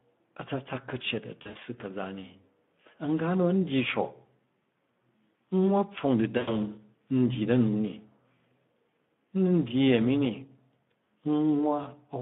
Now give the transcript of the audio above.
a̱tsatsak ka̱ccet a̱tassu ka̱za ni, a̱nga nu a̱n dygi shok nwwa pfong du̱dang ndyyi da nu ni, n nun dyyi uyemi ni, n nwwa